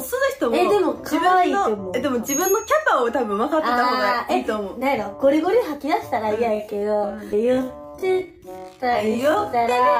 その人も、え、でもえ、でも自分のキャパを多分分かってた方がいいと思う。なやろ、ゴリゴリ吐き出したら嫌やけど、寄ってたりしたら。寄ってるぐらい